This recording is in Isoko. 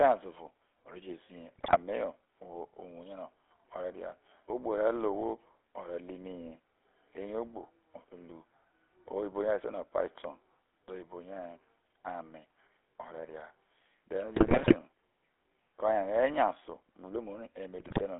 nyaze uvo oreje zihe ame ho uwoune no̱ o̱ re̱ na̱ ogbo re̱ lo̱ ohwoi̱ ore lo imiyu ere ogbo ore ru oyi borie re se no iyon ode̱ oyibo rie oye ame o̱ re̱ria then u je no ere no koyeho arao no̱ o̱ re̱ nyu aso̱ gbe uruemu ra eye̱ me dhese no